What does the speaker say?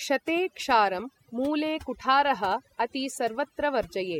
क्षते क्षारं मूले कुठारः अति सर्वत्र वर्जयेत् ।